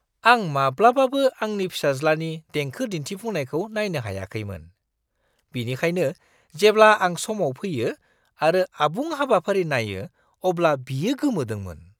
आं माब्लाबाबो आंनि फिसाज्लानि देंखो दिन्थिफुंनायखौ नायनो हायाखैमोन, बेनिखायनो जेब्ला आं समाव फैयो आरो आबुं हाबाफारि नायो अब्ला बियो गोमोदोंमोन।